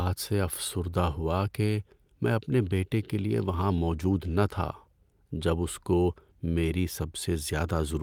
بات سے افسردہ ہوا کہ میں اپنے بیٹے کے لیے وہاں موجود نہ تھا جب اس کو میری سب سے زیادہ